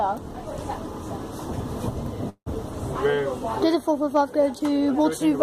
now? Did the 445 go to Waterloo